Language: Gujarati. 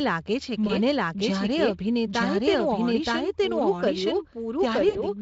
મને લાગે છે કે જ્યારે અભિનેતાએ તેનું ઓડિશન પૂરું કર્યું ત્યારે